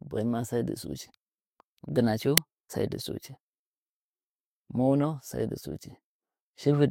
boyen ma sai dɨ su'uchi gɨnachiu sai dɨsɨuchi moundu sai dɨ stuchi shi